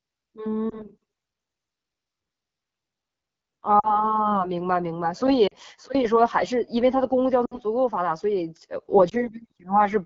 嗯啊，明白明白，所以所以说还是因为它的公共交足够发达，所以呃我去日本旅行的话是